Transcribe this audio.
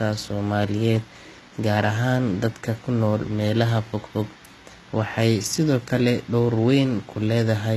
Soomaaliyeed, gaar ahaan dadka ku nool meelaha fog fog. Waxay sidoo kale door weyn ku leedahay